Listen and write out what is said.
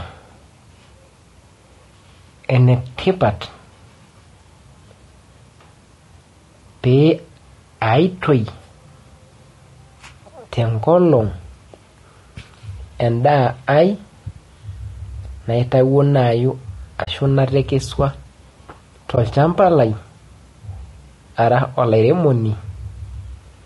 enetipaat pee aitooi te nkolong' endaa ai neitawunayu ashu naitekeshua to lchambaa lai ara olairemonii